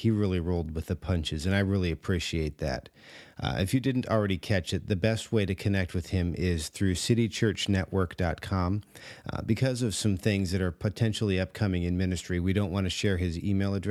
he really rolled with the punches, and I really appreciate that. Uh, if you didn't already catch it, the best way to connect with him is through citychurchnetwork.com. Uh, because of some things that are potentially upcoming in ministry, we don't want to share his email